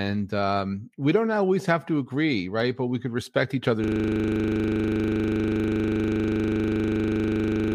and um, we don't always have to agree right but we could respect each other's